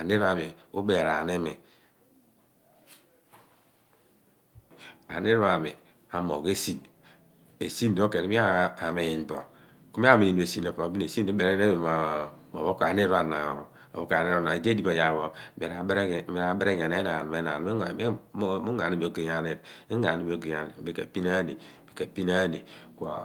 aniir pho a mi amoọgh esin kuesin pho kue di mi a tuaan bo amoogh diḇeeraan a ghi e'siodi ḇile keen mi ra/loom ghan enaạn mo ungaani i/mi ogey aniir.